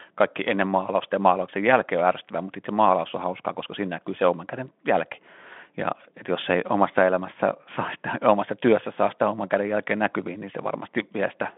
Kaikki ennen maalausta ja maalauksen jälkeen on ärsyttävää, mutta itse maalaus on hauskaa, koska siinä näkyy se oman käden jälki. Ja jos ei omassa elämässä saa sitä, omassa työssä saa sitä oman käden jälkeen näkyviin, niin se varmasti vie sitä